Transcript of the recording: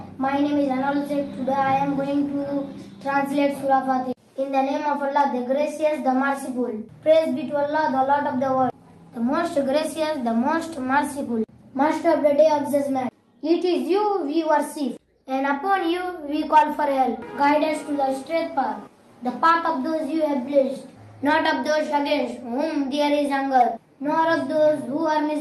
My name is Anarul Sheikh. Today I am going to translate Surah Fatih. In the name of Allah, the gracious, the merciful. Praise be to Allah, the Lord of the world. The most gracious, the most merciful. Master of the day of judgment. It is you we worship. And upon you we call for help. Guide us to the straight path. The path of those you have blessed. Not of those against whom there is anger. Nor of those who are